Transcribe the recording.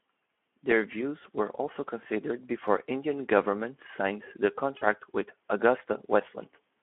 Their views were also considered before Indian Government signed the contract with Agusta Westland.